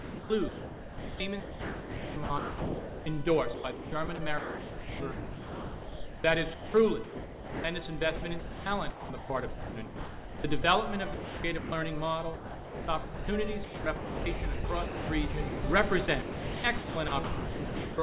include a Siemens certification module endorsed by the German American Chamber of Commerce. That is truly a tremendous investment in talent on the part of Kuehne + Nagel. The development of this creative learning model with opportunities for replication across the region represents an excellent opportunity for